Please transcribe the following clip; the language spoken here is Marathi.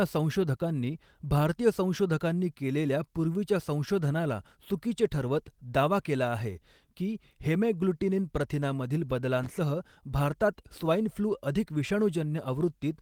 संशोधकांनी, भारतीय संशोधकांनी केलेल्या पूर्वीच्या संशोधनाला चुकीचे ठरवत दावा केला आहे, की हेमॅग्ग्लुटिनिन प्रथिनामधील बदलांसह भारतात स्वाइन फ्लू अधिक विषाणूजन्य आवृत्तीत